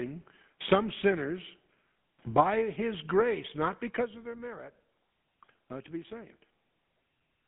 some sinners by His grace, not because of their merit, uh, to be saved.